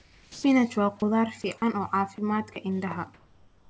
Spinach waa khudrad fiican oo caafimaadka indhaha.